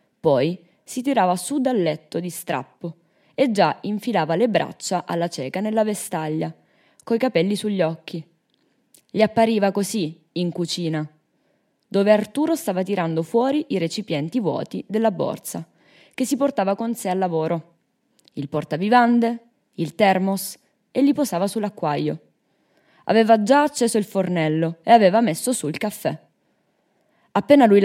Poi si tirava su dal letto di strappo e già infilava le braccia alla cieca nella vestaglia, coi capelli sugli occhi. Gli appariva così in cucina, dove Arturo stava tirando fuori i recipienti vuoti della borsa che si portava con sé al lavoro. Il portavivande, il termos, e li posava sull'acquaio. Aveva già acceso il fornello e aveva messo su il caffè. Appena lui